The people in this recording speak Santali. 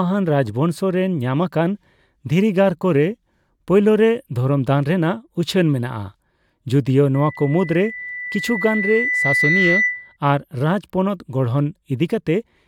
ᱨᱟᱡᱵᱚᱝᱥᱚ ᱨᱮᱱ ᱧᱟᱢᱟᱠᱟᱱ ᱫᱷᱤᱨᱤᱜᱟᱨ ᱠᱚᱨᱮ ᱯᱳᱭᱞᱳᱨᱮ ᱫᱷᱚᱨᱚᱢ ᱫᱟᱱ ᱨᱮᱭᱟᱜ ᱩᱪᱷᱟᱹᱱ ᱢᱮᱱᱟᱜᱼᱟ, ᱡᱩᱫᱤᱭᱳ ᱱᱚᱣᱟ ᱠᱚ ᱢᱩᱫᱨᱮ ᱠᱤᱪᱷᱩᱜᱟᱱᱨᱮ ᱥᱟᱥᱚᱱᱤᱭᱟᱹ ᱟᱨ ᱨᱟᱡᱯᱚᱱᱚᱛ ᱜᱚᱲᱦᱚᱱ ᱤᱫᱤᱠᱟᱛᱮ